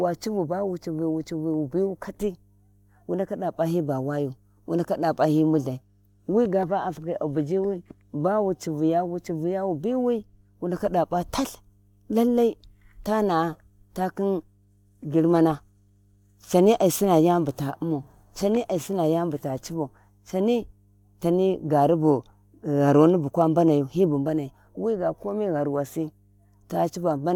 wa civi bowu civi wucivi wu biwi to ndaka da P’a hi ba wayu wu ndaka da p’a hi mullai, wi ga ba a fakhi a buyiwi bawa civiya wu civiya wa biwi wu ndaka da p’a tath lallai tana’a takhin, girmane cani ai sinna yani buta ummau cani ai Sina yani buta civau cani tani gaari bu gharwi bu kwabuyu hi bu mbanai, wi ga komai gharwasi ta civa